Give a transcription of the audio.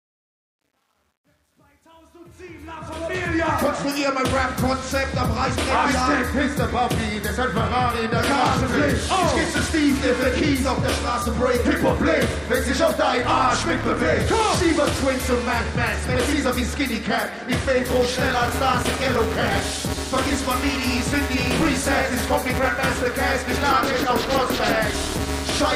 Rap-Art, sie ist viel hart. 2007 nach Familie Konstruiere mein Rap-Konzept am reichsten. Reichsdeck. Reichsdeck, Piste, Papi, deshalb Ferrari in der Garage. Ich geh zu Steve, der für Keys auf der Straße break. Hip-Hop-Blick, wenn sich auf dein Arsch mitbewegt. Schieber Twins und Mad Max, präziser wie Skinny Cat. Ich fade drum schneller als Stars in Yellow Cash. For this one meanie, Sydney, presets, is coming grandmaster cash, bitch, can't take no prospects. Scheiß